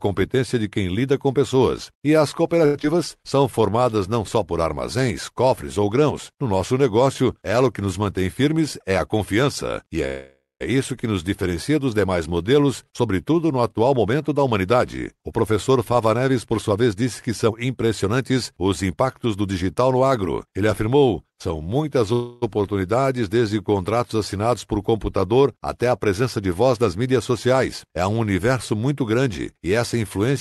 competência de quem lida com pessoas. E as cooperativas são formadas não só por armazéns, cofres ou grãos. No nosso negócio, ela o que nos mantém firmes é a confiança, e é isso que nos diferencia dos demais modelos, sobretudo no atual momento da humanidade. O professor Fava Neves, por sua vez, disse que são impressionantes os impactos do digital no agro. Ele afirmou: são muitas oportunidades, desde contratos assinados por computador até a presença de voz das mídias sociais. É um universo muito grande e essa influência,